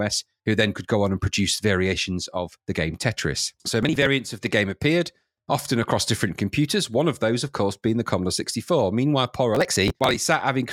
US, who then could go on and produce variations of the game Tetris. So many variants of the game appeared, often across different computers, one of those, of course, being the Commodore 64. Meanwhile, poor Alexei, while he sat having